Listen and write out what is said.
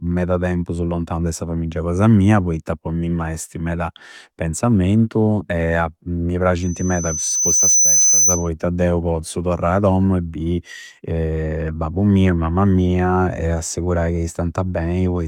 meda tempusu lantau de sa famiggia cosa mia poitta po a mimma esti meda penzamentu e mi prascinti meda custa festasa poitta deu pozzu torrai a dommu e bi babbu miu e mamma mia e assigurai ca istanta bei,